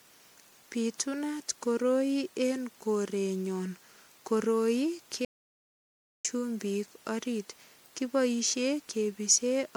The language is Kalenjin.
Pitunat koroi en korenyon. Koroi chumbik orit. Kiboisie kepisen